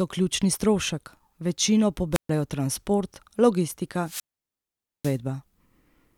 ključni strošek, večino poberejo transport, logistika izvedba.